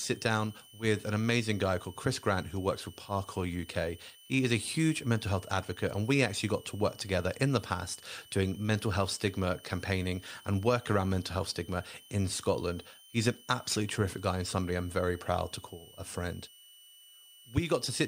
sit down with an amazing guy called Chris Grant, who works for Parkour UK. He is a huge mental health advocate, and we actually got to work together in the past doing mental health stigma campaigning and work around mental health stigma in Scotland. He's an absolutely terrific guy and somebody I'm very proud to call a friend we got to sit